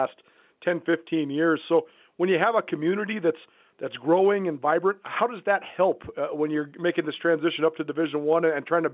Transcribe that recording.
last 10, 15 years. So when you have a community that's that's growing and vibrant. How does that help uh, when you're making this transition up to Division One and, and, trying to